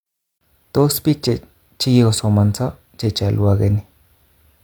Tos bik ckekikosomoso checholwyokeni